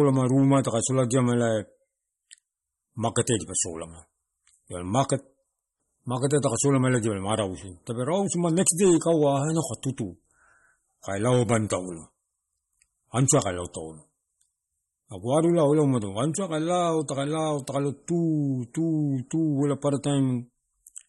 solama rumai takae soladiama elae maketeai dipalama arausu. Tepe rausu elai ma next dei kaeva, "inau kaeka tutu," kae lao abani taolo. Anusai kae lao taka lao takalo tu, tu ela parataim,